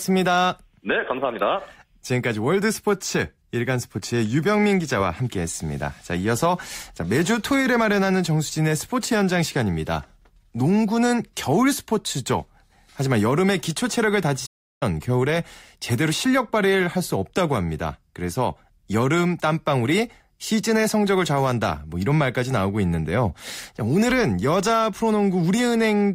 고맙습니다. 네, 감사합니다. 지금까지 월드 스포츠 일간 스포츠의 유병민 기자와 함께했습니다. 자, 이어서 매주 토요일에 마련하는 정수진의 스포츠 현장 시간입니다. 농구는 겨울 스포츠죠. 하지만 여름에 기초 체력을 다지지 않으면 겨울에 제대로 실력 발휘를 할 수 없다고 합니다. 그래서 여름 땀방울이 시즌의 성적을 좌우한다. 뭐 이런 말까지 나오고 있는데요. 자, 오늘은 여자 프로농구 우리은행